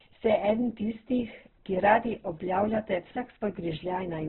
Ste eden tistih, ki radi objavljate vsak svoj grižljaj na